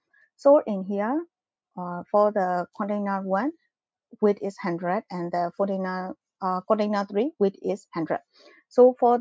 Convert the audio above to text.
So in here, uh, for the container one, width is 100 and the container uh, container 3 width is 100. So for